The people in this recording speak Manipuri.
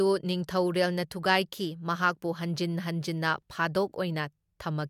ꯑꯗꯨ ꯅꯤꯡꯊꯧꯔꯦꯜꯅ ꯊꯨꯒꯥꯏꯈꯤ, ꯃꯍꯥꯛꯄꯨ ꯍꯟꯖꯟ ꯍꯟꯖꯟꯅ ꯐꯥꯗꯣꯛ ꯑꯣꯏꯅ ꯊꯝꯈꯤ꯫